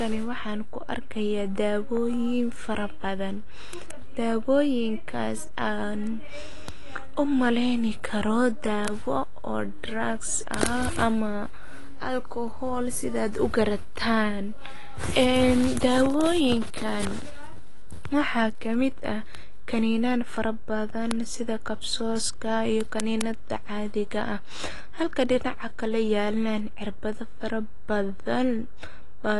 waxan ku arkaya dawoyin fara badan. Dawoyinkas aan u maleyni karo dawayin oo drugs ah Alcohol sidhad u garatan ee dawoyinkan waxa ka mid dawoyin fara badan sidha kapsoska iyo kaninada cadiga ah. Halka dinaca kale yelan cirbado fara badan